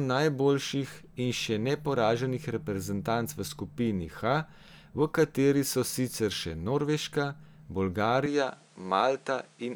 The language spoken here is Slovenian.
najboljših in še neporaženih reprezentanc v skupini H, v kateri so sicer še Norveška, Bolgarija, Malta in